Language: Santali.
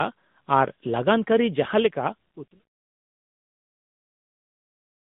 ᱟᱨ ᱞᱟᱜᱟᱱ ᱠᱟᱹᱨᱤ ᱡᱟᱦᱟᱸ ᱞᱮᱠᱟ ᱩᱛᱱᱟᱹᱣ ᱟᱠᱟᱱᱟ ᱚᱱᱟᱛᱮ ᱤᱧ ᱦᱟᱦᱟᱲᱟᱜ ᱟᱠᱟᱱᱟ